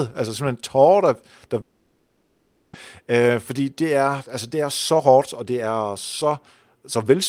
altså simpelthen tårer, der, der øh, fordi det er, altså det er så hårdt, og det er så, så